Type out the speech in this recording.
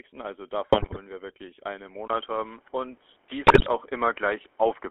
also davon wollen wir wirklich einen Monat haben. Und die sind auch immer gleich